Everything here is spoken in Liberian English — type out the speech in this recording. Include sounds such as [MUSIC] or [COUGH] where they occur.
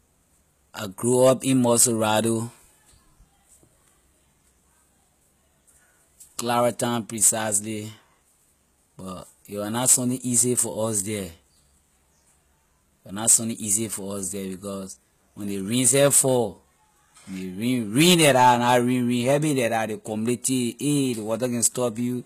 I grow up in montserrado clara town precisely but a was na sunni easy for us the a was not sunni easy for us the because when ley rain she fall when ley rain rain like that when la rain rain heavy like that ley community [HESITATION] ley water can stop you